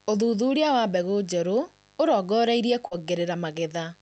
ũthuthuria wa mbegũ njerũ ũrongoreirie kũongerera magetha